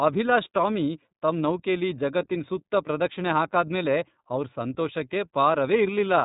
ಅಭಿಲಾಷ್ ಟಾಮಿ ತಮ್ ನೌಕೆಲಿ ಜಗತ್ತಿನ್ ಸುತ್ತ ಪ್ರದಕ್ಷಿಣೆ ಹಾಕಾದ್ಮೇಲೆ ಅವ್ರ್ ಸಂತೋಷಕ್ಕೆ ಪಾರವೇ ಇರ್ಲಿಲ್ಲ.